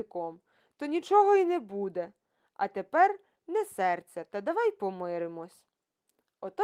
язиком, то нічого й не буде. А тепер не серця, та давай помиримось. Ото